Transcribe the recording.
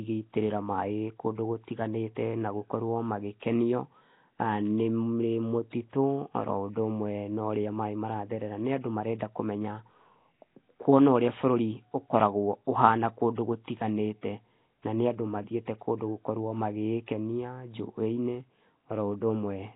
igĩitĩrĩra maĩ kũndũ gũtiganĩte, na gũkorũo magĩkenio nĩ mũtitũ o na ũndũ ũmwe ũrĩa maĩ maratherera. Nĩ andũ marenda kũmenya kũona ũrĩa bũrũri ũkoragũo ũhana kũndũ gũtiganĩte, na nĩ andũ mathiĩte kũndũ gũkorũo magĩkenia njũĩ-ini oroũndũ ũmwe